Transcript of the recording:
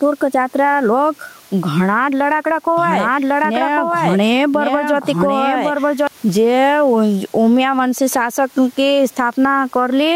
तुर्क जातरा लोग। घणाद लड़ाकड़ा को है ने घणे बरबर जोती को है जे उम्यावनसी। सासकतु के इस्थापना करली,